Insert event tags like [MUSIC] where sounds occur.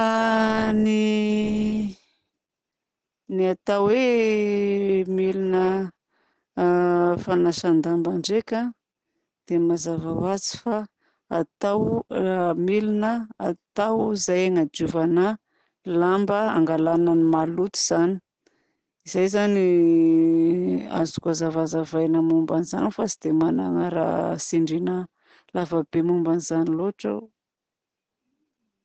[HESITATION] Ny atao hoe ilay milina fanasan-damba ndraika dia mazava ho azy fa atao milina atao izay hagnadiovana lamba atao agnalana ny maloto zany. Izay zany azoko hazavazavaina momba an'izany fa tsy dia magnana raha tsindriana lava be momba an'izany loatra aho.